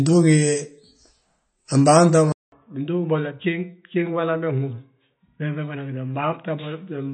bintuugi a mbaaŋa ta ma bintuugi bolla jéeŋ, bjéeŋ fana be nhúru,